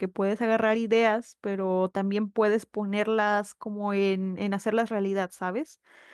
puedes agarrar ideas, pero también puedes ponerlas como en, en hacerlas realidad, ¿sabes?